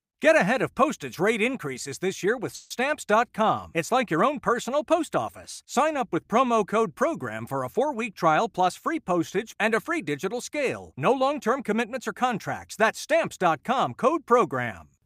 Get ahead of postage rate increases this year with stamps.com. It's like your own personal post office. Sign up with promo code PROGRAM for a four week trial plus free postage and a free digital scale. No long term commitments or contracts. That's stamps.com code PROGRAM.